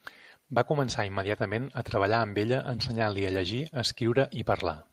Va començar immediatament a treballar amb ella ensenyant-li a llegir, escriure i parlar.